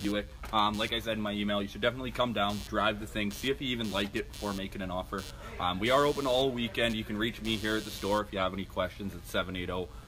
Buick. Um, like I said in my email, you should definitely come down, drive the thing, see if you even liked it before making an offer. Um, we are open all weekend. You can reach me here at the store if you have any questions at 780